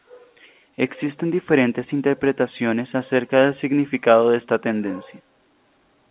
Existen diferentes interpretaciones acerca del significado de esta tendencia.